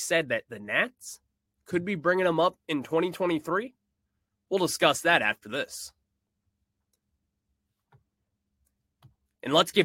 said that the Nats could be bringing him up in 2023 We'll discuss that after this. And let's get